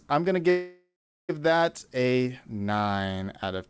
I'm going to give that a 9 out of